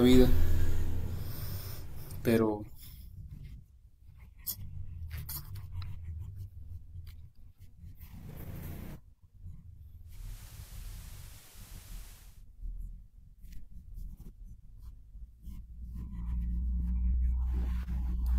vida, pero